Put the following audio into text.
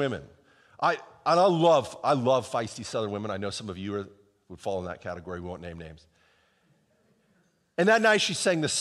woman. I, and I love, I love feisty Southern women. I know some of you are, would fall in that category. We won't name names. And that night she sang this